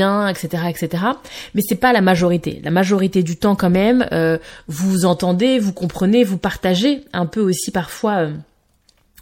bien, etc. etc. Mais c'est pas la majorité. La majorité du temps quand même, euh, vous entendez, vous comprenez, vous partagez un peu aussi parfois